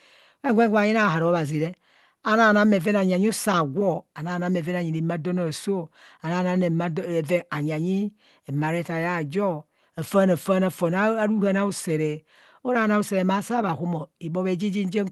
gwen gwen gwa yina bhohara obhazi re anana bheven anyanyi nsa agwo, anana bheven anyi ramaadon aasoo, anana bheven emaretai aajoo, afaana faana fon a ruhan auseree, ara bhanoo ausere maa saa bhahumo ibhobhe ji ja